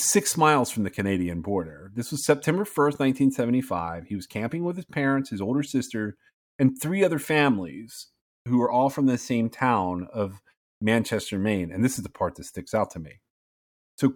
six miles from the Canadian border. This was September 1st, 1975. He was camping with his parents, his older sister, and three other families who were all from the same town of Manchester, Maine. And this is the part that sticks out to me. So